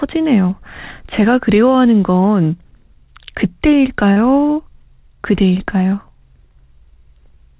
터지네요. 제가 그리워하는 건 그때일까요? 그대일까요?